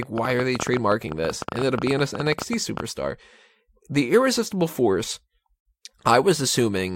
why are they trademarking this? Ended up being an NXT superstar. The Irresistible Force, I was assuming